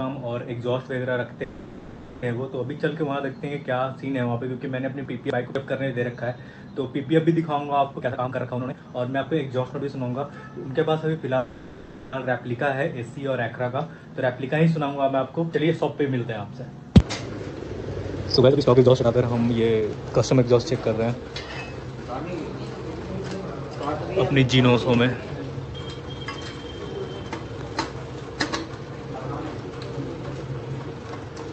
काम और एग्जॉस्ट वगैरह रखते हैं वो तो अभी चल के वहाँ देखते हैं कि क्या सीन है वहाँ पे क्योंकि मैंने अपनी बाइक को पीपीएफ करने दे रखा है तो पीपीएफ भी दिखाऊंगा आपको कैसा काम कर रखा है उन्होंने और मैं आपको एग्जॉस्ट में भी सुनाऊंगा उनके पास अभी फिलहाल रेप्लिका है ए और एक्रा का तो रेप्लिका ही सुनाऊंगा मैं आपको चलिए शॉप पर मिलते हैं आपसे सुबह जब भी स्टॉक एग्जॉस्ट हटाकर हम ये कस्टम एग्जॉस्ट चेक कर रहे हैं अपनी जीनोसों में